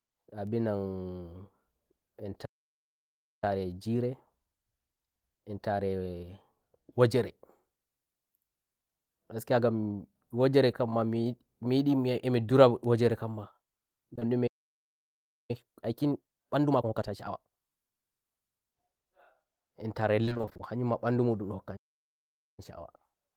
abinan entare jireentare wajeregaskiya ngam wajere kanma mi yi ndi mi myi a entare mi ndura wajere kanmangan ndumeaikin mban ndu makon hokkata yam sha'awaentate lelwa fu ha nyun ma nban ndu mu ndun ndon hokkayam sha'awato